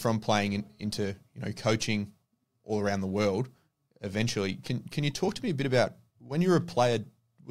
from playing in, into you know coaching all around the world. Eventually, can can you talk to me a bit about when you were a player?